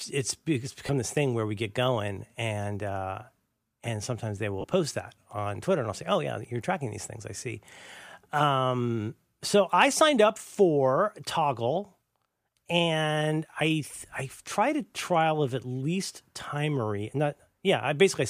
it's it's become this thing where we get going and uh, and sometimes they will post that on Twitter and I'll say, oh yeah, you're tracking these things. I see. Um, so I signed up for Toggl, and I I tried a trial of at least Timery. Not yeah, I basically